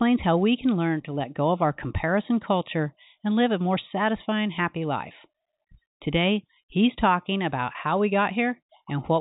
how we can learn to let go of our comparison culture and live a more satisfying, happy life. Today, he's talking about how we got here and what